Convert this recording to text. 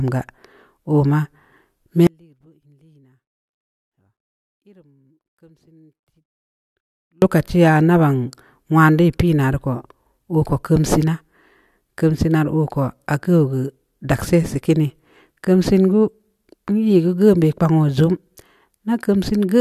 gaa, oo maa, mel lokachi aah nda ban nwan dii piin na rii ko, oo ko keumsiina-keumsiina rii oo ko, aah geuw geu dagsi yessi kiini, keumsin geu, n'ii geun beh geu, geun beh rii kpang oo zum, nda keumsin geun